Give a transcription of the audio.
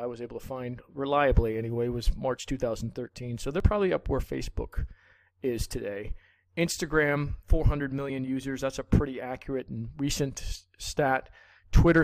I was able to find, reliably anyway, was March 2013. So they're probably up where Facebook is today. Instagram, 400 million users. That's a pretty accurate and recent stat. Twitter,